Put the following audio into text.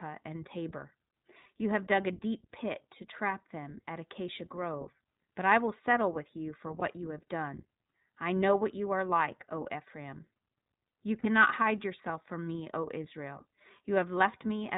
and Tabor. You have dug a deep pit to trap them at Acacia Grove but I will settle with you for what you have done. I know what you are like, O Ephraim. You cannot hide yourself from me, O Israel. You have left me as